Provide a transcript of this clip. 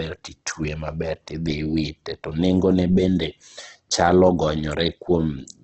ti tweye maber tidhi iwite ,to nengo ne bedne chal ogonyore kuom